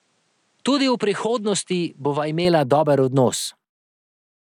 Tudi v prihodnosti bova imela dober odnos.